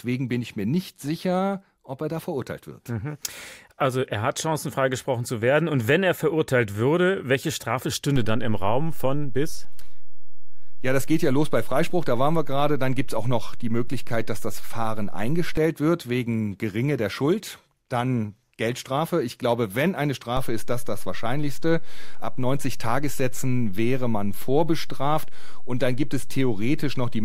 Deswegen bin ich mir nicht sicher, ob er da verurteilt wird. Mhm. Also er hat Chancen, freigesprochen zu werden. Und wenn er verurteilt würde, welche Strafe stünde dann im Raum von bis? Ja, das geht ja los bei Freispruch, da waren wir gerade. Dann gibt es auch noch die Möglichkeit, dass das Fahren eingestellt wird wegen Geringe der Schuld. Dann Geldstrafe. Ich glaube, wenn eine Strafe ist, das das Wahrscheinlichste. Ab 90 Tagessätzen wäre man vorbestraft und dann gibt es theoretisch noch die